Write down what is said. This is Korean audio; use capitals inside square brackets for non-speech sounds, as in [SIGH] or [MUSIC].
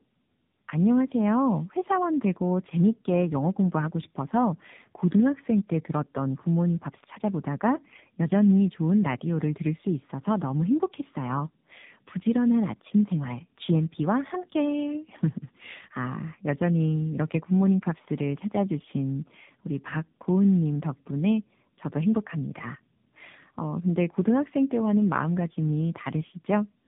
안녕하세요. 회사원 되고 재밌게 영어 공부하고 싶어서 고등학생 때 들었던 굿모닝 팝스 찾아보다가 여전히 좋은 라디오를 들을 수 있어서 너무 행복했어요. 부지런한 아침 생활, GMP와 함께. [LAUGHS] 아, 여전히 이렇게 굿모닝 팝스를 찾아주신 우리 박고은님 덕분에 저도 행복합니다. 어, 근데 고등학생 때와는 마음가짐이 다르시죠?